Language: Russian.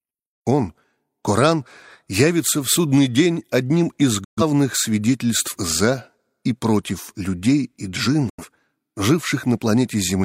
Он, Коран, явится в судный день одним из главных свидетельств за и против людей и джиннов, живших на планете Земля